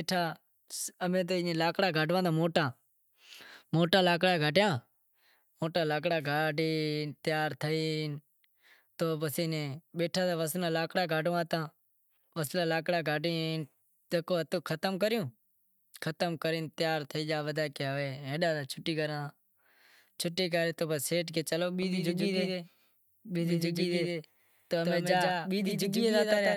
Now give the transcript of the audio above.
بیٹھا امیں تو لاکڑا کاڈھواں تا موٹا موٹا لاکڑا کاڈھیا موٹا لاکڑا کاڈھے تیار تھائے تو پسے ایئں بیٹھا ہتا ماتھلا لاکڑا کانڈھنوا ہتا، ماتھلا لاکڑا کاڈھے ایئں جیکو ہتو ختم کریو، ختم کرے تیار تھے گیا کی کراں چھوٹی کراں، چھہٹی کراں تو سیٹھ کہیو چلو ٹھیک سے بیزی جھگی سے تو امیں بیزی جھگیئے زاتا رہیا۔